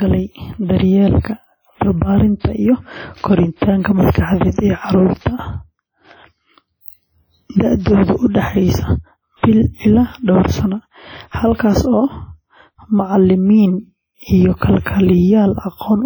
daryeelka, barbaarinta, iyo koritaanka maskaxeed ee carruurta da'doodu u dhexayso bil ilaa dhowr sano, halkaas oo macallimiin iyo kalkaaliyayaal aqoon